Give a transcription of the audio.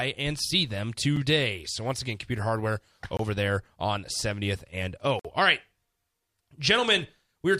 and see them today. So once again, Computer Hardware over there on 70th and O. All right, gentlemen, we were